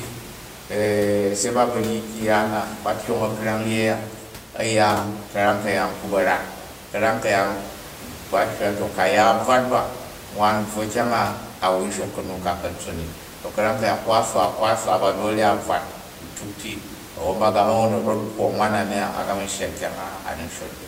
se ba ba̱ ryi kyang-ya na ba tyang, a krang ryei a, a̱ ya, ka̱ram ka̱yaan ku ba̱ rat, ka̱ram ka̱yaan ba hywa to ku̱ a ya u̱ bvat ba, nwan bvwo kyang a wu n shokl kanu ka ka̱ntson ni to ka̱min ka̱yaan ko a swa ko a swa ba dole a bvat dituk ti a̱wwon ba ga wo n na̱ rot kwong nwam na myang a̱ ga ma shya kyang a ma anni